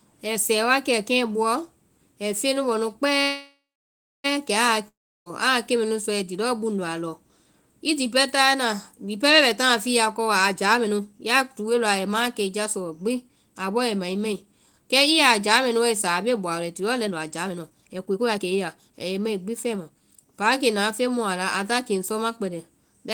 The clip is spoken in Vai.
ai sɛɛ wa kɛ keŋɛ buɔ ai feŋ nu bɔ nu kpɛɛ kɛ a a Aa keŋ mɛ nu sɔe ai ti lɔɔ buŋndɔ a lɔ. I ti pɛɛ tayɛ na, hiŋi pɛɛ bɛɛ i bɛ tana fiya kɔ wa, a jáa mɛnu ya tue lɔɔ a ai ma wa kɛ i jasoɔ gbi. A bɔɔ ai ma i mai, kɛ hiŋi a jáa mɛnu wai sáa a bee bɔaŋ ai ti lɔɔ lɛŋndɔ a jáa mɛnuɔ. Ai koekoe ya i la, ai yɛ i mai gbi fɛma. Páakenaã feŋ mu a la, a ta keŋ sɔ ma kpɛlɛ,